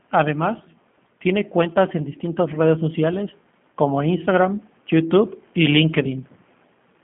Además, tiene cuentas en distintas redes sociales, como Instagram, Youtube y Linkedin.